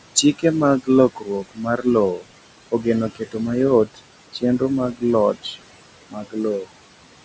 chike mag lokruok mar lowo ogeno keto mayot chenro mag loch mag lowo